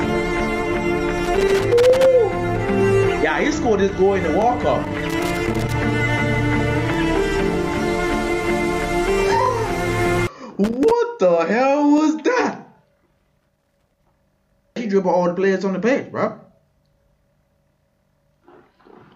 Yeah, he scored his goal in the walk-off. the hell was that? He dribbled all the players on the pitch, bro.